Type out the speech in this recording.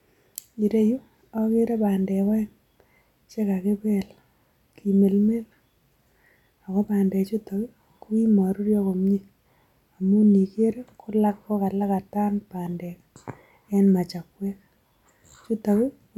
Ireyu ogere bandek oeng che kakibel kimelmel. Agobandechu kogimoruryo komye kinyolilyo kokalakatan bandek en machakweg. Chuton ko